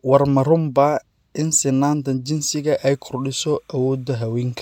War ma runbaa in sinnaanta jinsiga ay kordhiso awoodda haweenka?